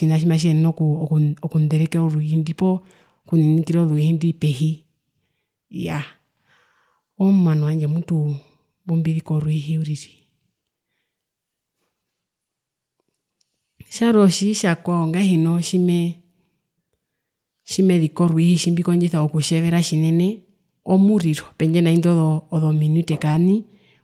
otjina tjimatjiyenene oku oku okundereka orwiihi ndwi poo kunikizira orwiihi ndwi pehi iyaa oomwano wandje mutu mbumbizika orwiihi uriri. Tjarwe otjitjakwao ngahino tjimee tjimee tjimeziki orwiihi tjimbikondjisa okutjevera tjinene omuriro pendje naindo zominute kaani